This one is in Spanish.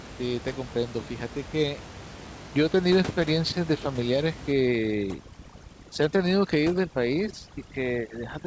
Sí, te comprendo. Fíjate que yo he tenido experiencias de familiares que se han tenido que ir del país y que dejan de ver